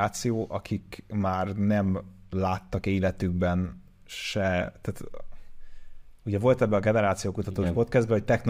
generáció, akik már nem láttak életükben se, tehát ugye volt ebben a generációkutató Igen. podcastben, hogy